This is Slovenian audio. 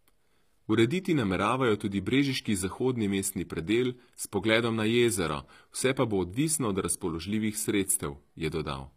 Urediti nameravajo tudi brežiški zahodni mestni predel s pogledom na jezero, vse pa bo odvisno od razpoložljivih sredstev, je dodal.